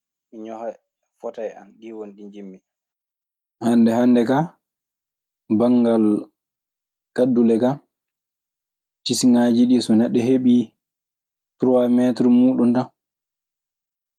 m nyoha fota e an ɗii woni ɗii njinmi. Hannde hannde kaa, banngal kaddule kaa, tisiŋaaji ɗii. So neɗɗo heɓii truwaa meetr muuɗun tan.